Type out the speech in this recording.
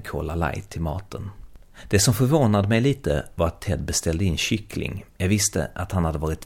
Cola Light till maten. Det som förvånade mig lite var att Ted beställde in kyckling. Jag visste att han hade varit